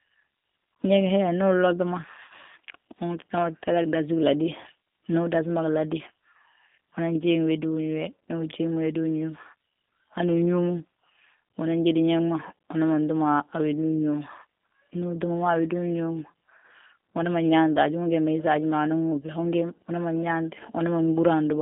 Ñeg he, ndu unlot ma, untita ma dasi giladí, ndu udas ma giladí, unan jiiŋi wédi uñuwe, ndu ujiiŋ wédi uñuw ma. Hani wi ñuw mo unan jédi ñeg ma, uman ntúm a wédi uñuw ma, ndu utúm ma a wédi uñuwi ma. Unan ma nyaanta haj, ungee ma yísi haji ma nan wúfle, unaman yaanti uman ɓurra